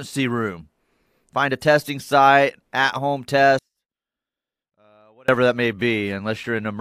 room find a testing site, at home test, whatever that may be, unless you're in